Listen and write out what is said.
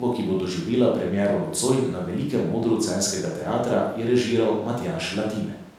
ki bo doživela premiero nocoj na velikem odru celjskega teatra, je režiral Matjaž Latin.